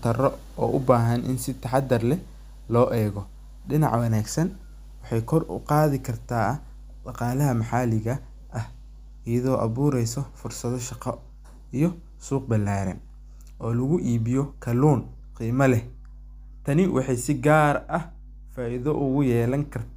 xaqdaro u bahan si taxadar leh lo ego, dinac wanagsan waxee kor u qadhi kartaa daqalaha maxaliga ah iyadho abureysa fursaado shaqa iyo meela balaran oo lagu ibiyo kalun qima leh, tani waxee si gar ah farxaad ogu yelan kartaa